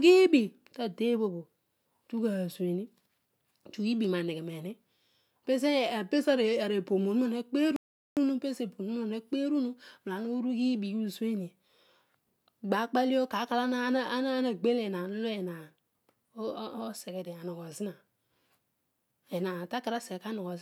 irughiibi tade oblo bha tuazueni hughibi naheghe neni pezo ee pezo eboon oruna nahena kaar ger olo ana agbell eraan oseghedio arughozi a